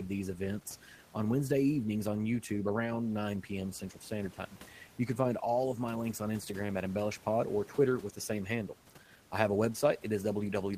of these events on Wednesday evenings on YouTube around 9 p.m. Central Standard Time. You can find all of my links on Instagram at embellishpod or Twitter with the same handle. I have a website. It is